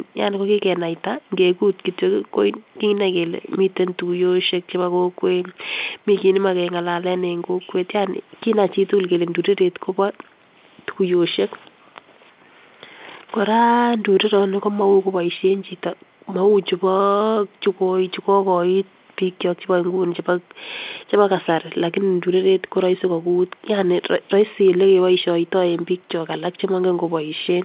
yani ko kikenaita ngekuren yani ko kikenaita ngekut kityok kii ko kinai kole miten tuyoshek chebo kokwet, Mii kii nemoi kengalalen en kokwet yani kinai chitukul kele ndureret Kobo tuyoshek. Koraa ndureroni ko Maui koboishen chito mou chubo chuko chu kokoit bik kyok chebo inguni chebo kasari lakini [ca]ndureret koroisi kokut yani roisi elekeboishoito en bik kyon alak chemoingen koboishen.